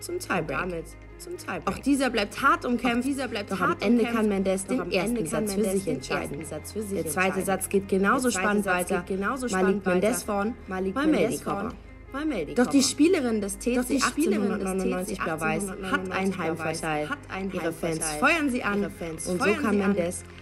und damit zum Tiebreak. Auch dieser bleibt hart umkämpft, doch am Ende kann Mendes den ersten Satz für sich entscheiden. Der zweite Satz geht genauso spannend weiter. Mal liegt Mendes vorn, mal Meldikova. Doch die Spielerin des TC 1899 Blau-Weiß hat einen Heimvorteil. Ihre Fans feuern sie an